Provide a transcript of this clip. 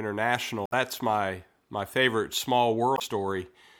international. That's my my favorite small world story.